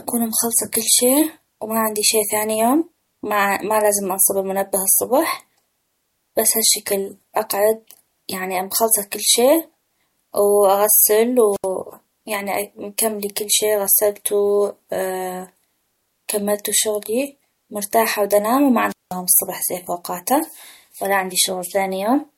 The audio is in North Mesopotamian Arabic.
أكون مخلصة كل شئ وما عندي شئ ثاني يوم ما لازم انصب المنبه الصبح بس هالشكل أقعد يعني مخلصة كل شئ وأغسل ويعني مكملي كل شئ غسلتو كملتو شغلي مرتاحة ودنام وما عندي شغل الصبح زي فوقاتا ولا عندي شغل ثاني يوم